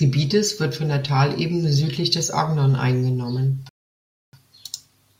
Gebietes wird von der Talebene südlich des Ognon eingenommen.